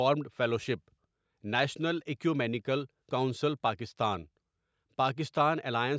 world reformed fellowship, national ecumenical council Pakistan, Pakistan alliance